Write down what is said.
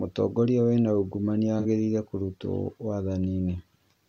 Mũtongoria wĩna uungumania agĩrĩire kũrutwo wathaninĩ